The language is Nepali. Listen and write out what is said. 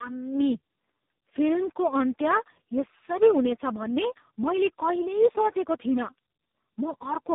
दामी! फिल्मको अन्त्य यसरी हुनेछ भन्ने मैले कहिल्यै सोचेको थिइनँ। म अर्को